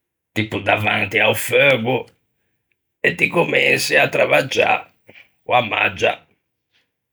tipo davanti a-o feugo e ti comensi à travaggiâ co-a maggia,